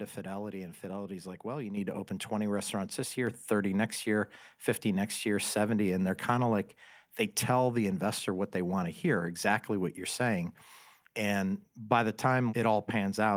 Fidelity and Fidelity's like, well, you need to open 20 restaurants this year, 30 next year, 50 next year, 70. And they're kind of like, they tell the investor what they want to hear, exactly what you're saying. And by the time it all pans out,